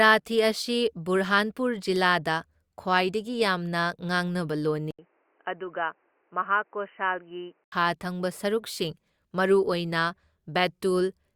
ꯃꯥꯔꯥꯊꯤ ꯑꯁꯤ ꯕꯨꯔꯍꯥꯟꯄꯨꯔ ꯖꯤꯂꯥꯗ ꯈ꯭ꯋꯥꯏꯗꯒꯤ ꯌꯥꯝꯅ ꯉꯥꯡꯅꯕ ꯂꯣꯟꯅꯤ, ꯑꯗꯨꯒ ꯃꯍꯥꯀꯣꯁꯥꯜꯒꯤ ꯈꯥ ꯊꯪꯕ ꯁꯔꯨꯛꯁꯤꯡ, ꯃꯔꯨꯑꯣꯏꯅ ꯕꯦꯇꯨꯜ,